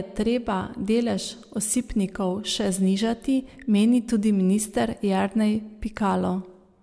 treba delež osipnikov še znižati, meni tudi minister Jernej Pikalo.